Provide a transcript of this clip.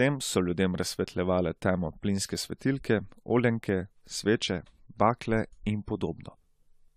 tem so ljudem razsvetljevale temo plinske svetilke, oljenke, sveče, bakle in podobno.